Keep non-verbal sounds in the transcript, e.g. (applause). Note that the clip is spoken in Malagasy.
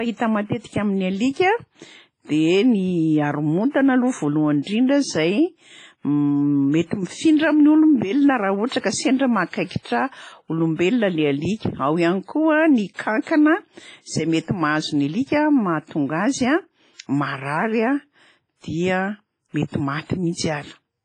fahita matetika amin'ny alika de ny harimontana aloha voalohany indrindra zay (hesitation) mety mifindra amin'ny olombelona raha ohatra ka sendra mahakaikitra olombelona lay alika, ao ihany koa ny kankana zay mety mahazo ny alika mahatonga azy a marary a, dia mety maty mihitsy ara.